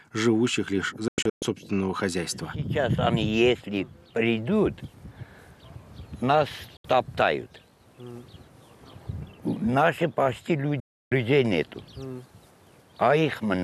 живущих лишь за счет собственного хозяйства. Сейчас они, если придут, нас топтают. Наши почти люди, людей нету, а их